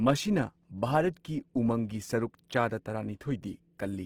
ꯃꯁꯤꯅ ꯚꯥꯔꯠꯀꯤ ꯎꯃꯪꯒꯤ ꯁꯔꯨꯛ ꯆꯥꯗ ꯇꯔꯥꯅꯤꯊꯣꯏꯗꯤ ꯀꯜꯂꯤ꯫